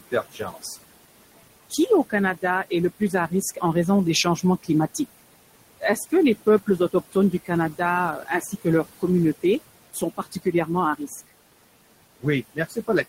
urgence. Qui au Canada est le plus à risque en raison des changements climatiques? Est-ce que les peuples autochtones du Canada ainsi que leurs communautés sont particulièrement à risque? Oui, merci pour la question.